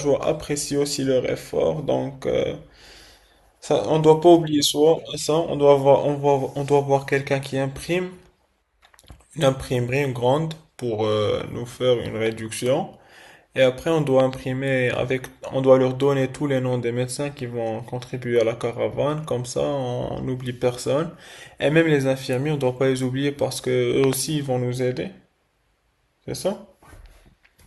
apprécient aussi leur effort, donc euh, ça, on doit pas oublier ça, ça, on doit avoir, on doit, on doit avoir quelqu'un qui imprime, une imprimerie grande pour euh, nous faire une réduction, et après on doit imprimer avec, on doit leur donner tous les noms des médecins qui vont contribuer à la caravane, comme ça on n'oublie personne, et même les infirmiers, on doit pas les oublier parce que eux aussi ils vont nous aider, c'est ça?